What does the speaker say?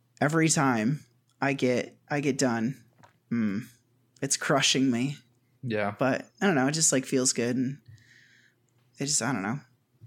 every time I get I get done, mm, it's crushing me. Yeah. But I don't know. It just like feels good. And it just, I don't know.